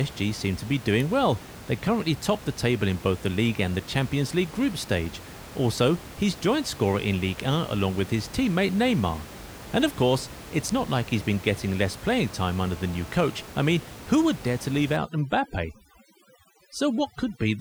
PSG seem to be doing well. They currently top the table in both the league and the Champions League group stage. Also, he's joint scorer in Ligue 1 along with his teammate Neymar. And of course, it's not like he's been getting less playing time under the new coach. I mean, who would dare to leave out Mbappe? So, what could be the